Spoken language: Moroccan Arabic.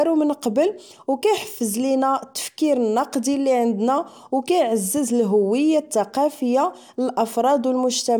من قبل و كيحفز لينا التفكير النقدي اللي عندنا و كيعزز الهوية التقافية للافراد و المجتمعات